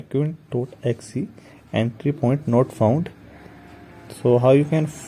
mcqueen.exe entry point not found so how you can